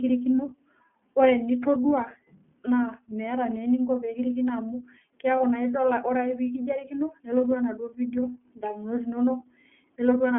kirikino , ore enitodua naa meeta naa eniko pekirikino amu kiaku naa idol amu ore ake pekijo arikino, nelotu enaduo vidio ndamunot inonok , nelotu